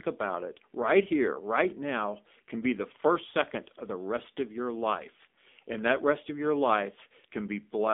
about it, right here, right now can be the first second of the rest of your life. And that rest of your life can be